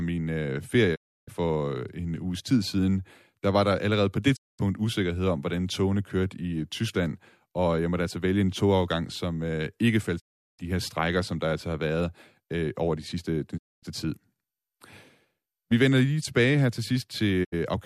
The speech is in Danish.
min øh, ferie for øh, en uges tid siden, der var der allerede på det tidspunkt usikkerhed om, hvordan togene kørte i øh, Tyskland, og jeg måtte altså vælge en togafgang, som øh, ikke faldt de her strækker, som der altså har været øh, over de sidste, den tid. Vi vender lige tilbage her til sidst til